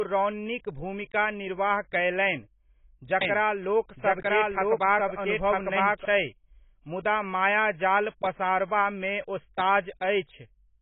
रौन्नीक भूमिकाक निर्वाह कयलनि, जकरा लोक सभकेँ ठकबाक अनुभव नहि छै, मुदा मायाजाल पसारबा मे ओस्ताज अछि।